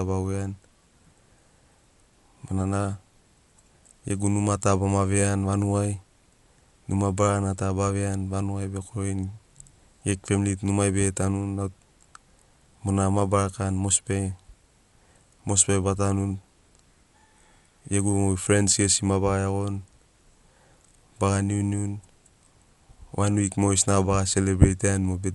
ba voiani monana gegu numa ta bama veiani vanugai numa barana ta ba veiani vanugai bekorini gegu femli tu numai bege tanuni au tu monana ma barakani mosbi ai mosbi ai ba tanuni gegu frens gesi ma baga iagoni baga niuniuni wan wik mogesina baga selebreitiani